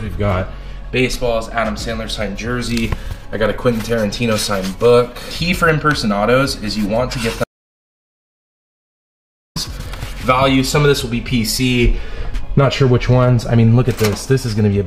we've got baseballs, Adam Sandler signed jersey. I got a Quentin Tarantino signed book. Key for in-person autos is you want to get them value. Some of this will be PC, not sure which ones. I mean, look at this. This is gonna be a